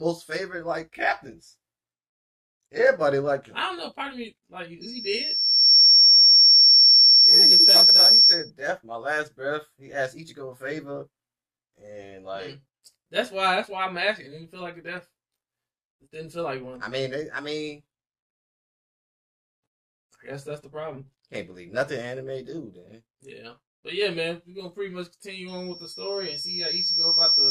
most favorite like captains. Everybody like him. I don't know. Part of me like, is he dead? Yeah, he, he was talking about. He said, "Death, my last breath." He asked Ichigo a favor, and hmm. like that's why that's why I'm asking. It didn't feel like a death. It didn't feel like one. I mean, I mean, I guess that's the problem. Can't believe nothing anime do, then. Yeah. But yeah, man, we're gonna pretty much continue on with the story and see how Ichigo about to